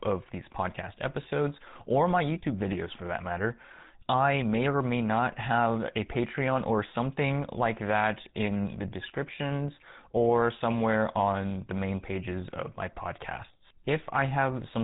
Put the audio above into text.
of these podcast episodes or my YouTube videos for that matter, I may or may not have a Patreon or something like that in the descriptions or somewhere on the main pages of my podcasts. If I have